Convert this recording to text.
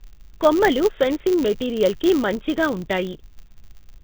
కొమ్మలు ఫెన్సింగ్ మెటీరియల్కి మంచిగా ఉంటాయి.